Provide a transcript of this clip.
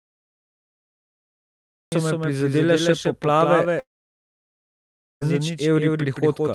so me prizadele še poplave, z nič evri prihodka.